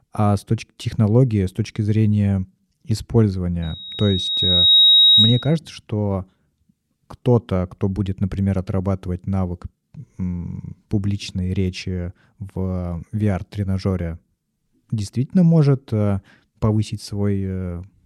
а с точки технологии, с точки зрения использования. То есть э, мне кажется, что кто-то, кто будет, например, отрабатывать навык публичной речи в VR-тренажере, действительно может э, повысить свой э,